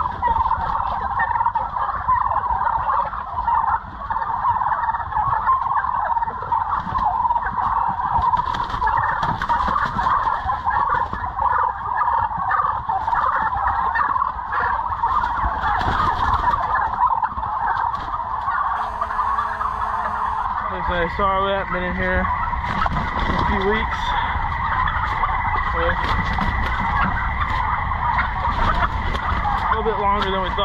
I saw that, been in here a few weeks with a little bit longer than we